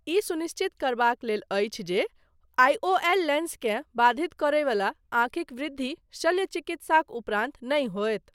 ई सुनिश्चित करबाक लेल अछि जे आईओएल लेन्सकेँ बाधित करय वला आँखिक वृद्धि शल्य चिकित्साक उपरान्त नहि होयत।